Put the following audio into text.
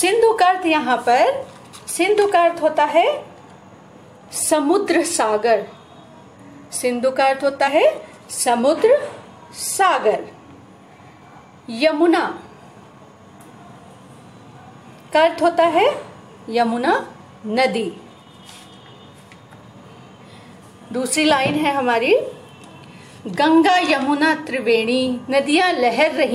सिंधु का अर्थ यहाँ पर सिंधु का अर्थ होता है समुद्र सागर सिंधु का अर्थ होता है समुद्र सागर यमुना का अर्थ होता है यमुना नदी दूसरी लाइन है हमारी गंगा यमुना त्रिवेणी नदियाँ लहर रही